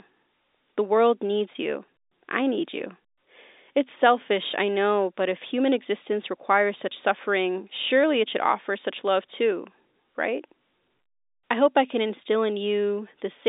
The world needs you. I need you. It's selfish, I know, but if human existence requires such suffering, surely it should offer such love too, right? I hope I can instill in you the same